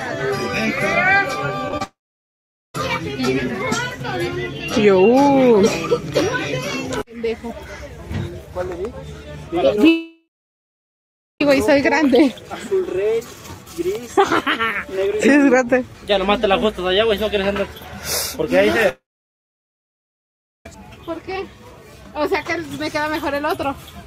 Yo. Uh. Pendejo. ¿Cuál le di? güey, soy grande. Azul red, gris, negro y Sí, es grande. Ya nomás te la ajustas allá, güey, si no quieres andar. Porque ahí, te, ¿Por qué? O sea que me queda mejor el otro.